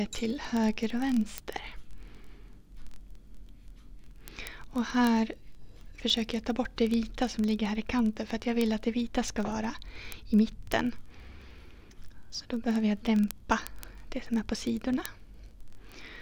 till höger och vänster. Och här försöker jag ta bort det vita som ligger här i kanten för att jag vill att det vita ska vara i mitten. Så då behöver jag dämpa det som är på sidorna.